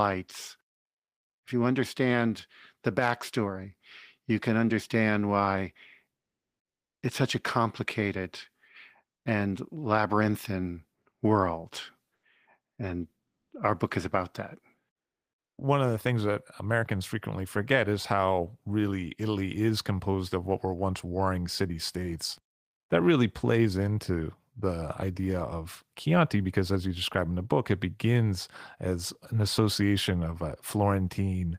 lights. If you understand the backstory, you can understand why it's such a complicated and labyrinthine world. And our book is about that. One of the things that Americans frequently forget is how really Italy is composed of what were once warring city states. That really plays into the idea of Chianti because, as you describe in the book, it begins as an association of a Florentine